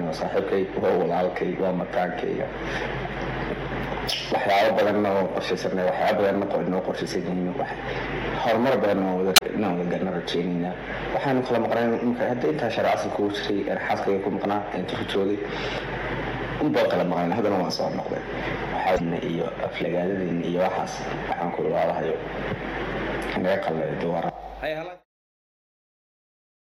waa saaxiibkay waa walaalkay waa mataankayga waxyaabo badanna oo qorshaysan waxyaabo badanna noo qorshaysan horumar badan oo wada garna rajaynayna waxaanu kala maqnayn hadda intaa shareec asalka ugu jiray erxaaskayga ku maqnaa inta rutooday unbaa kala maqnayn haddana waan soo noqday waxaa xumaantiinna iyo aflagaadadiinna iyo waxaas waxaan ku ilaalahayo naga qalna dawara ay halaad badan dadka warkooda ulmaa niila